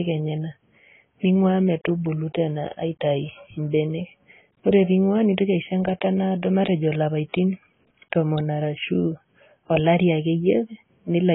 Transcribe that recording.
enyena, ning'ua metubulu teena aitayu imbenek. Ore pee ing'ua nintoki aisho erishata naado matejo ilapaitin tomon ashu olari akeyie, nilo